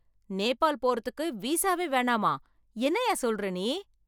நேபால் போறதுக்கு விசாவே வேணாமா!? என்னய்யா சொல்லுற நீ?